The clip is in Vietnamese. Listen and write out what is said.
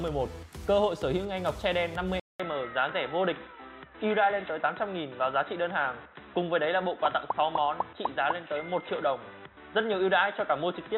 11 Cơ hội sở hữu ngay ngọc che đen 50 STM giá rẻ vô địch ưu đãi lên tới 800 nghìn vào giá trị đơn hàng Cùng với đấy là bộ quà tặng 6 món trị giá lên tới 1 triệu đồng rất nhiều ưu đãi cho cả mua trực tiếp